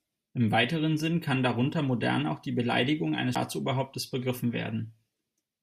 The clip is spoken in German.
Im weiteren Sinn kann darunter modern auch die Beleidigung eines Staatsoberhaupts begriffen werden.